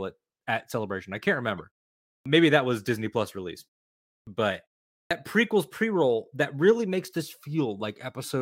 it at Celebration? I can't remember. Maybe that was Disney Plus release, but that prequels pre roll that really makes this feel like episode